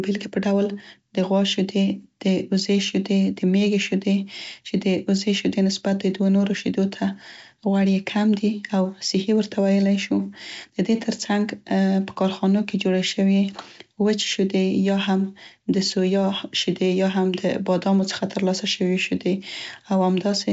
بیلګې په ډول د غوا شیدې، د وزې شیدې د میږې شیدې چې د وزې شیدې نسبت د دوو نورو شیدو ته، غوړ یې کم دي او صحي ورته ویلی شو، د دې تر څنګ جوړې شوې وچې شودې، یا هم د سویا شیدې، یا هم د بادامو څخه تر لاسه شوې شودې او همداسې